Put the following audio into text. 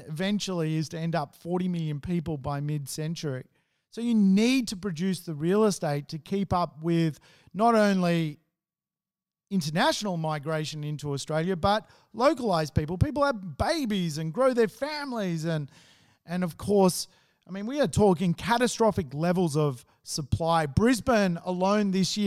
eventually is to end up 40 million people by mid century. So you need to produce the real estate to keep up with not only international migration into Australia, but localized people. People have babies and grow their families. And, and of course, I mean, we are talking catastrophic levels of supply. Brisbane alone this